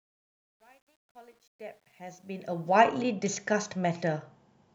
rising college debt has been a widely discussed matter